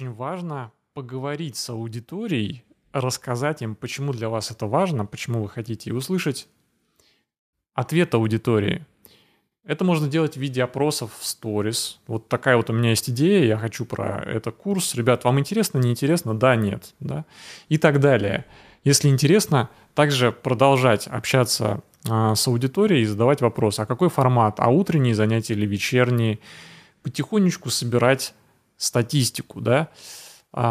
важно поговорить с аудиторией, рассказать им, почему для вас это важно, почему вы хотите, услышать ответ аудитории – это можно делать в виде опросов в сторис. Вот такая вот у меня есть идея, я хочу про этот курс. Ребят, вам интересно, не интересно? Да, нет, да, и так далее. Если интересно, также продолжать общаться э, с аудиторией и задавать вопрос, а какой формат, а утренние занятия или вечерние, потихонечку собирать статистику, да,